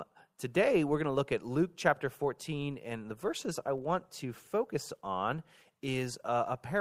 Today, we're going to look at Luke chapter 14, and the verses I want to focus on is uh, a